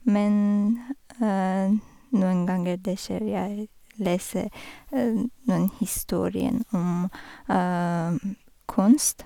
Men noen ganger det skjer jeg lese noen historien om kunst.